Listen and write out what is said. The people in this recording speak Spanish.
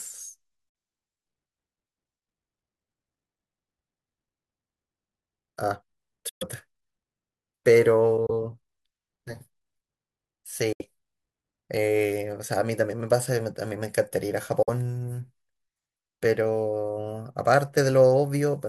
Ah, chuta. Pero sí. eh, o sea, a mí también me pasa, que a mí me encantaría ir a Japón. Pero aparte de lo obvio, bueno,